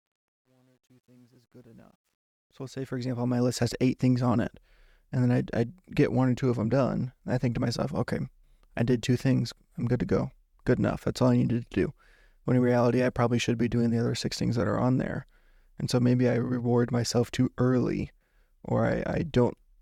um, one or two things is good enough. So, say for example, my list has eight things on it, and then I get one or two of them done. I think to myself, okay, I did two things. I'm good to go. Good enough. That's all I needed to do. When in reality, I probably should be doing the other six things that are on there. And so maybe I reward myself too early or I, I don't